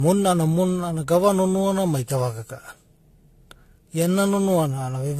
Moni a’anana gava nonana mai gava gaga’ana. Iana enz nonoana a’anana ve